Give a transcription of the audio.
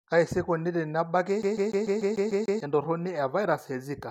Kaji sa eikoni tenebaki entoroni evirus eZika?